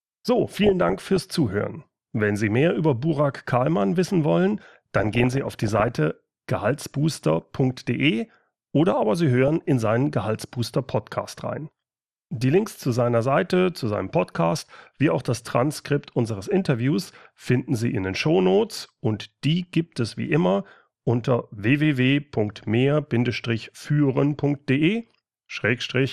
So, vielen Dank fürs Zuhören. Wenn Sie mehr über Burak Karlmann wissen wollen, dann gehen Sie auf die Seite gehaltsbooster.de oder aber Sie hören in seinen Gehaltsbooster Podcast rein. Die Links zu seiner Seite, zu seinem Podcast, wie auch das Transkript unseres Interviews finden Sie in den Shownotes und die gibt es wie immer unter www.mehr-führen.de-podcast